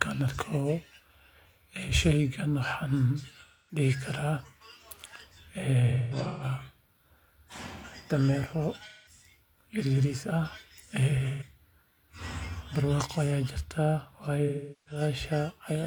Markaan arko sheeygan waxaan dihi karaa waa dameero yariis ah barwaaqo ayaa jirtaa waxaa gadaasha